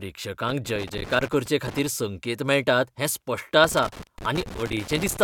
प्रेक्षकांक जयजयकार करचेखातीर संकेत मेळटात हें स्पश्ट आसा आनी अडेचें दिसता